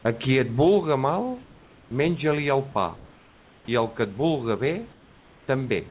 A qui et vulga mal, menja-li el pa, i al que et vulga bé, també.